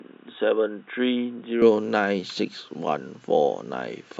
seven three zero nine six one four nine